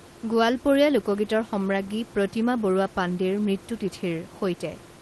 গোৱালপৰীয়া লোকগীতৰ সম্ৰাজ্ঞী প্ৰতিমা বৰুৱা পাণ্ডেৰ মৃত্যু তিথিৰ সৈতে